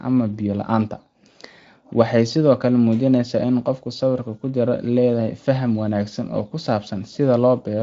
ama biyo la’aanta. Waxay sidoo kale muujinaysaa in qofka sawirka ku jira uu leeyahay faham wanaagsan oo ku saabsan sida loo beero